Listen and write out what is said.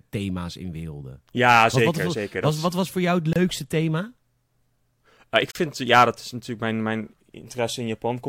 thema's in werelden. Ja, zeker, wat, wat, zeker. Was, wat was voor jou het leukste thema? Eh, ik vind, ja, dat is natuurlijk mijn, mijn interesse in Japan komt